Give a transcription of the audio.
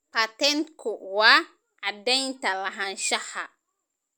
Patentku waa caddaynta lahaanshaha.